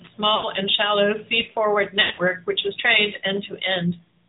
small, and shallow feed-forward network which is trained end-to-end.